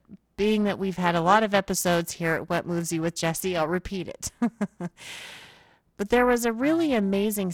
being that we've had a lot of episodes here at What Moves You with Jesse, I'll repeat it. but there was a really amazing